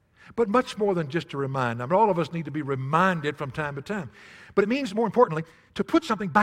but much more than just to remind. I mean, all of us need to be reminded from time to time. But it means, more importantly, to put something back